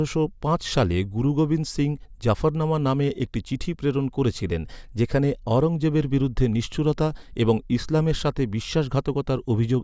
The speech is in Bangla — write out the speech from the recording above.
পাঁচ সালে, গুরু গোবিন্দ সিং জাফরনামা নামে একটি চিঠি প্রেরণ করেছিলেন, যেখানে আওরঙ্গজেবের বিরুদ্ধে নিষ্ঠুরতা এবং ইসলামের সাথে বিশ্বাসঘাতকতার অভিযোগ